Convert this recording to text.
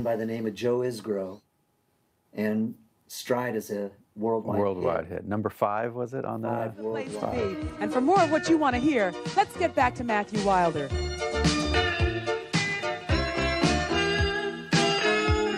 by the name of Joe Isgro, and Stride is a worldwide worldwide hit. hit. Number five was it on that? five And for more of what you want to hear, let's get back to Matthew Wilder. Oh,